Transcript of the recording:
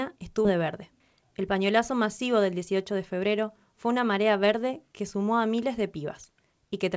estuvo de verde. El pañolazo masivo del 18 de febrero fue una marea verde que sumó a miles de pibas y que